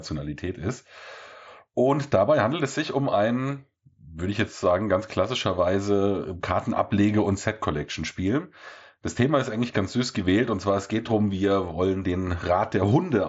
Nationalität ist. Und dabei handelt es sich um ein, würde ich jetzt sagen, ganz klassischerweise Kartenablege und Set Collection spiel Das Thema ist eigentlich ganz süß gewählt und zwar es geht drum, wir wollen den Rat der Hunde